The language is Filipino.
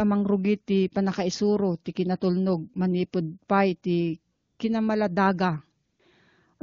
amang rugi ti panakaisuro ti kinatulnog manipod pa ti kinamaladaga.